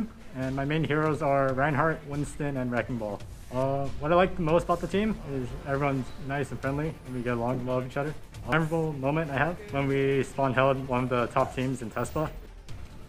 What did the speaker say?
and my main heroes are Reinhardt, Winston, and Wrecking Ball. Uh, what I like the most about the team is everyone's nice and friendly, and we get along well with each other. memorable moment I have when we spawn held one of the top teams in TESPA.